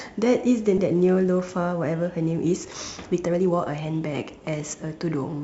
that is the that Neelofa whatever her name is literally wore a handbag as a tudung